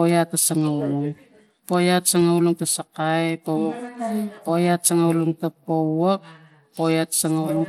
poiat ta sangaulong, poiat ta sangaulong, poiat sangaulong ta sakai, poiat sangaulong ta powak, poiat sangaulong